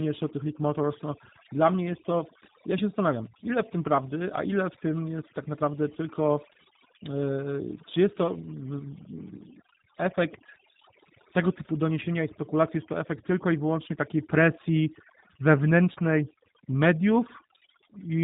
jeszcze o tych Lead Motors, no dla mnie jest to, ja się zastanawiam, ile w tym prawdy, a ile w tym jest tak naprawdę tylko, e, czy jest to w, w, efekt tego typu doniesienia i spekulacje jest to efekt tylko i wyłącznie takiej presji wewnętrznej mediów i